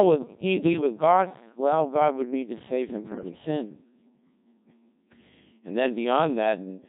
would he be with God? Well, God would need to save him from his sin. And then beyond that, and